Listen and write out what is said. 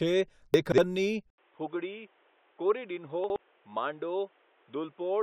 છે દેખન્ની, ફુગડી, કોરિડિન્હો, માંડો, દુલપોડ